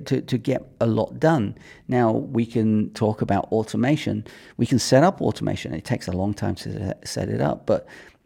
to, to get a lot done now we can talk about automation we can set up automation it takes a long time to set it up but